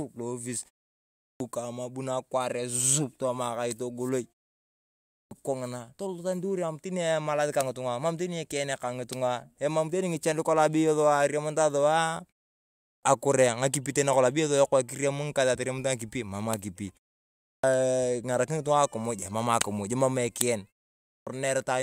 lo ofisi abu kama nakware suiii toma akai togoloi kongina tolok tarau mam tani emalas ka ngitung’a mam tani ekeyan kangitung’aemam tani ngichen lokolong aremunitae sua akare, ngakepi nakolong abei ekoi kirem ngikaasia atoria mutu ngakepi emam ngakipi aaai kingerak ngitung’a akimuj emam akimuj emam ekeyan toraner itwaan